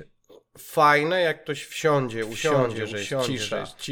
fajne, jak ktoś wsiądzie, usiądzie, że jest cisza,